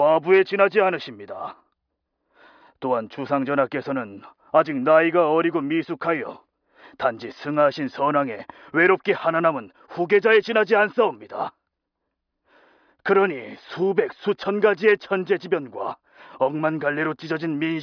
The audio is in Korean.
과부에 지나지 않으십니다. 또한 주상전하께서는 아직 나이가 어리고 미숙하여 단지 승하신 선왕에 외롭게 하나 남은 후계자에 지나지 않사옵니다. 그러니 수백 수천 가지의 천재지변과 억만 갈래로 찢어진